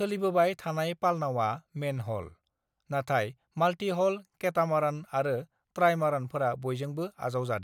"सोलिबोबाय थानाय पालनावआ मेनह'ल, नाथाय माल्टी-ह'ल केटामारन आरो ट्राइमारानफोरा बयजोंबो आजावजादों।"